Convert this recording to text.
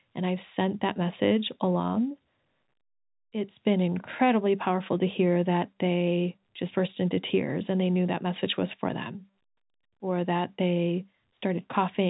And I've sent that message along. It's been incredibly powerful to hear that they just burst into tears and they knew that message was for them, or that they started coughing